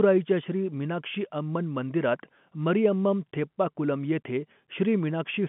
मदुराईच्या श्री मीनाक्षी अम्मन मंदिरात, मरिअम्मम थेप्पा कुलम येथे श्री मीनाक्षी